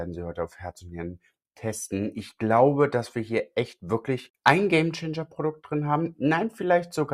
werden sie heute auf Herz und Nieren testen. Ich glaube, dass wir hier echt wirklich ein Game Changer Produkt drin haben. Nein, vielleicht sogar